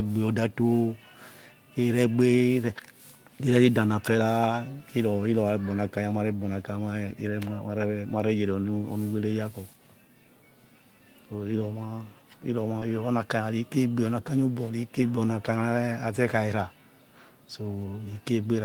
odator ikeregbe iredanafera irorare ogb onakany nimaradafemai mare yereoware yakho whore iroma yor iromayor oni akanya rikieg be oni akania obo rikie gbe onakania nazakhare so rikigbe